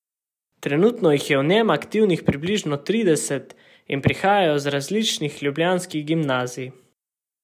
Trenutno jih je v njem aktivnih približno trideset in prihajajo z različnih ljubljanskih gimnazij.